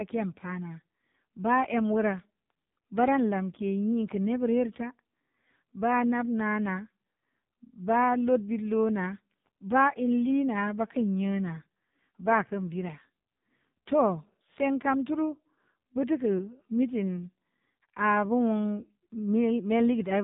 kem pah naa, baa em wora, baran lamke nyin keu neb beura yeri tah, baa nab naana. baa lod beud loonaa, baa inliina, baa keu nyeuna, baa keun bira, toh! Seng kam tuu ruu, beu teu keu mitin, aah beu wong mel-mel ligeud aah